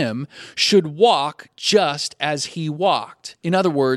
him should walk just as he walked. In other words,